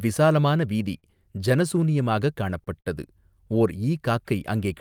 அவ்விசாலமான வீதி ஜன சூனியமாகக் காணப்பட்டது ஓர் ஈ காக்கை அங்கே